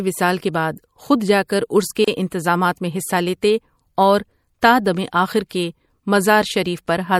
وصال کے بعد خود جا کر عرس کے انتظامات میں حصہ لیتے اور تادم آخر کے مزار شریف پر